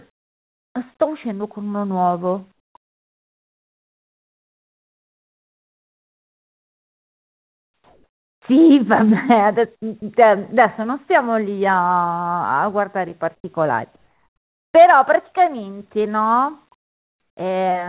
sto uscendo con uno nuovo. Sì, vabbè, ade- cioè, adesso non stiamo lì a, a guardare i particolari. Però praticamente, no? Eh,